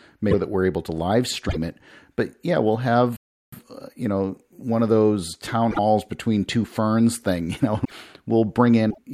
make that we're able to live stream it. But yeah, we'll have uh, you know one of those town halls between two ferns thing. You know, we'll bring in